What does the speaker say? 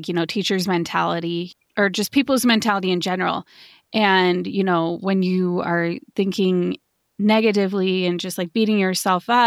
you know, teachers' mentality or just people's mentality in general. And, you know, when you are thinking negatively and just like beating yourself up,